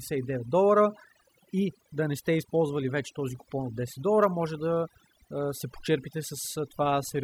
долара и да не сте използвали вече този купон от 10 долара, може да се почерпите с това сериозно